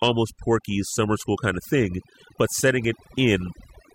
almost Porky's summer school kind of thing, but setting it in